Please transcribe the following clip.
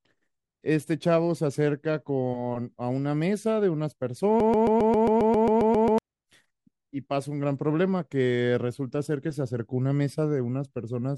Este chavo se acerca con a una mesa de unas personas y pasa un gran problema que resulta ser que se acercó una mesa de unas personas,